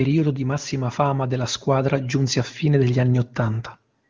periodo di massima fama della squadra giunse alla fine degli anni ottanta.